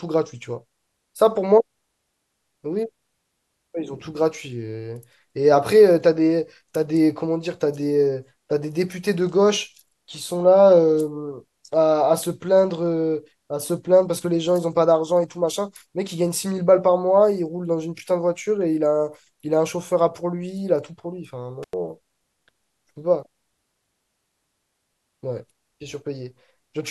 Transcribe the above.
tout gratuit, tu vois. Ça, pour moi, oui, Ouais, Ils ont tout gratuit. euh. Et après, tu as des, t'as des, comment dire, t'as des, euh, t'as des députés de gauche qui sont là euh, à, à se plaindre, euh, à se plaindre parce que les gens, ils n'ont pas d'argent et tout machin. Le mec, il gagne 6000 balles par mois, il roule dans une putain de voiture et il a, il a un chauffeur à pour lui, il a tout pour lui. Enfin, non, non, tu peux pas. Ouais, c'est surpayé. Genre, tu